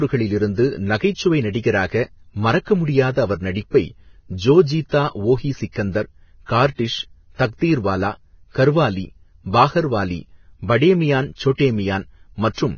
தொண்ணூறுகளில் இருந்து நகைச்சுவை நடிகராக மறக்கமுடியாத அவர் நடிப்பை ஜோ ஜீதா வோஹி சிக்கந்தர், கார்டிஷ், தக்தீர்வாலா, கர்வாலி பஹார்வாலி, படே மியான் சோட்டே மியான் மற்றும்